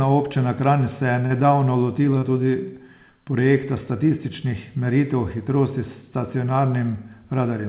občina Kranj se je nedavno lotila tudi projekta statističnih meritev hitrosti s stacionarnim radarjem.